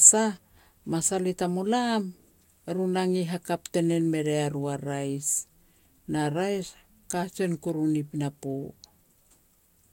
tarasah, masal i tamulam, eru nangi hakap te nen me ria ru a rais, na rais, kajen kuru ni pinapo.